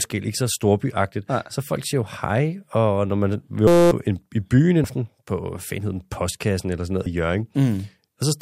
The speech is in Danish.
scale, ikke så storbyagtigt. Nej. Så folk siger jo hej, og når man ude på en, i byen en aften på fanheden Postkassen eller sådan noget i Jørgen, mm. og så står